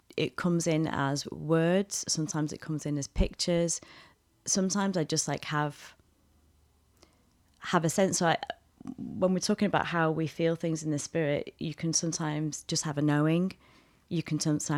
it comes in as words, sometimes it comes in as pictures. Sometimes I just like have have a sense. So I, when we're talking about how we feel things in the spirit, you can sometimes just have a knowing. You can sometimes